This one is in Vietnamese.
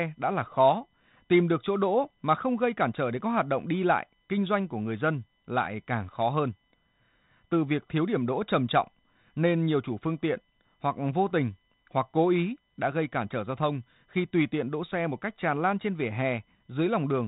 đã là khó, tìm được chỗ đỗ mà không gây cản trở đến các hoạt động đi lại, kinh doanh của người dân lại càng khó hơn. Từ việc thiếu điểm đỗ trầm trọng nên nhiều chủ phương tiện hoặc vô tình hoặc cố ý đã gây cản trở giao thông khi tùy tiện đỗ xe một cách tràn lan trên vỉa hè, dưới lòng đường,